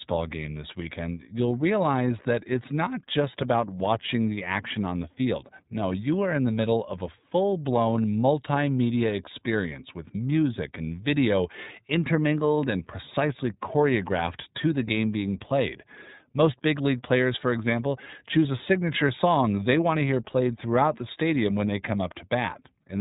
Baseball game this weekend, you'll realize that it's not just about watching the action on the field. No, you are in the middle of a full blown multimedia experience with music and video intermingled and precisely choreographed to the game being played. Most big league players, for example, choose a signature song they want to hear played throughout the stadium when they come up to bat. In